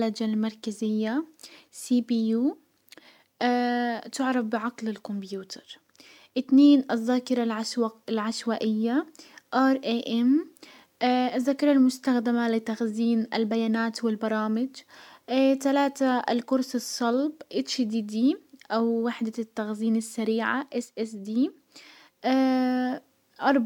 المركزية سي بي يو، تعرف بعقل الكمبيوتر. اتنين الزاكرة العشوائية ار ايه ام الزاكرة المستخدمة لتخزين البيانات والبرامج. تلاتة الكورس الصلب اتش دي دي، او وحدة التخزين السريعة اس اس دي.